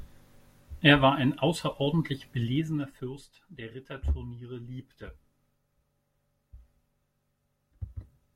Er war ein außerordentlich belesener Fürst, der Ritterturniere liebte.